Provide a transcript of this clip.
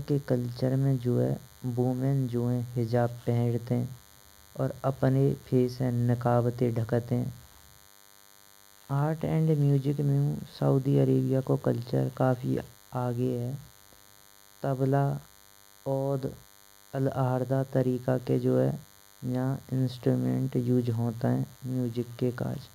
के कल्चर में जो है वीमेन जो हैं, हिजाब पहनती और अपने फेस्ये नकाब तें ढकते। आर्ट और म्यूजिक मेंयू सऊदी अरब को कल्चर काफी आगे है, तबला ओउद अल अर्धा तरीका के जो है इंस्ट्रुमेंट यूज़ होते म्यूजिक के काज।